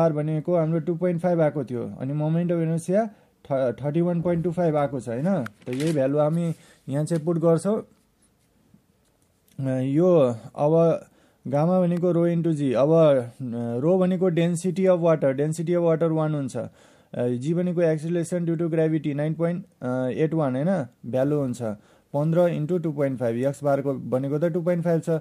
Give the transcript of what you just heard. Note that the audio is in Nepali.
बार भनेको हाम्रो टु पोइन्ट फाइभ आएको थियो अनि moment of inertia thirty one point two five आएको छ होइन त यही भ्यालु हामी यहाँ चाहिँ पुट गर्छौँ यो अब गामा भनेको रो इन्टु जी अब रो भनेको density of water density of water one हुन्छ जीवनीको acceleration due to gravity nine point eight one होइन भ्यालु हुन्छ पन्ध्र into two point five x बारको भनेको त टू पोइन्ट फाइभ छ